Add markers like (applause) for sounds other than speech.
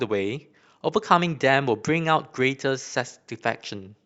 the way overcoming them will bring out greater (unintelligible)